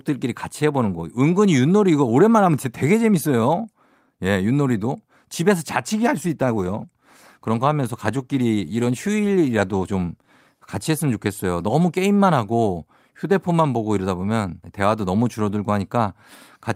가족들끼리 같이 해보는 거. 은근히 윷놀이 이거 오랜만에 하면 되게 재밌어요. 예, 윷놀이도. 집에서 자치기 할 수 있다고요. 그런 거 하면서 가족끼리 이런 휴일이라도 좀 같이 했으면 좋겠어요. 너무 게임만 하고 휴대폰만 보고 이러다 보면 대화도 너무 줄어들고 하니까 같이